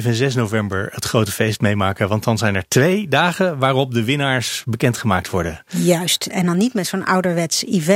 en 6 november het grote feest meemaken. Want dan zijn er twee dagen waarop de winnaars bekendgemaakt worden. Juist, en dan niet met zo'n ouderwets event.